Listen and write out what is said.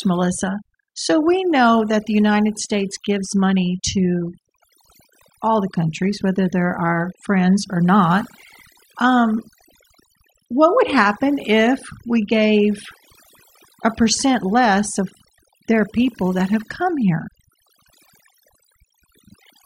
Melissa. So we know that the United States gives money to all the countries, whether they're our friends or not. Um, what would happen if we gave a percent less of their people that have come here?